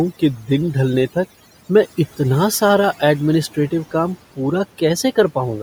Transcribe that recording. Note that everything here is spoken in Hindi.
हूँ कि दिन ढलने तक मैं इतना सारा एडमिनिस्ट्रेटिव काम पूरा कैसे कर पाऊंगा।